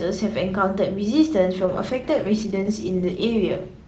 have encountered resistance from affected residents in the area